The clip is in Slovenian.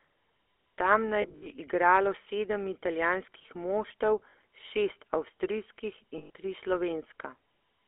Tam naj bi igralo sedem italijanskih moštev, šest avstrijskih tri slovenska.